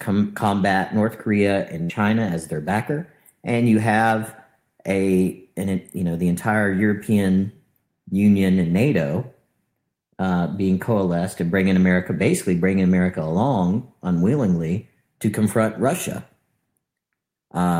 com- combat North Korea and China as their backer, and you have a and it, you know the entire European Union and NATO uh, being coalesced and bringing America, basically bringing America along unwillingly to confront Russia. Um,